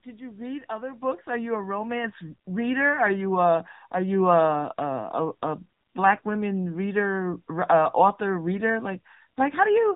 did you read other books? Are you a romance reader? Are you a are you a a, a black women reader uh, author reader? Like like how do you